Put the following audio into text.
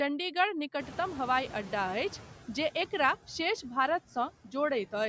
चण्डीगढ़ निकटतम हवाईअड्डा अछि जे एकरा शेष भारतसँ जोड़ैत